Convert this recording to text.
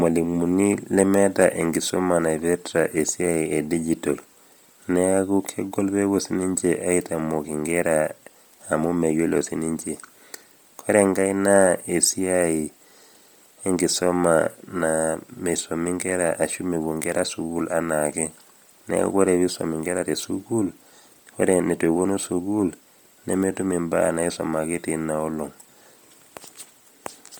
ilmwalimuni lemeeta enkisuma naipirita esiai digital neaku kegol sii ninche pee ewuo aitamok inkera amu meyiolo sii ninche. Ore enkai naa esiai e enkisuma naa meisumi inkera anaa esiai naa mewuo inkera sukuul anaake, neaku ore pee isum inkera te sukuul, ore ineitu ewuonu sukuul nemetum imbaa naisumaki teina olong'.